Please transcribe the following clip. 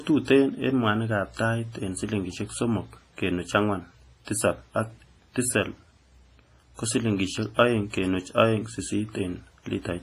kotuten en mwanikab tait en silingisiek somok kenuch angwan Tisap ak tisel ko silingisiek oeng kenuch oeng sisit en litait.